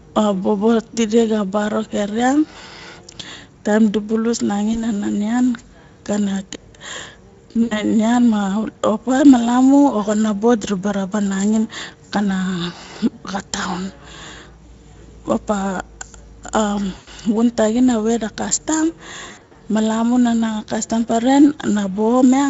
abobo tide mabu barok ke rean taim du bulus nangain ana nian kana na nian ma opa malamu oxona ba dira ba rabe na kana xataun mopa a vun taxin na vet kastam malamu na oxona bo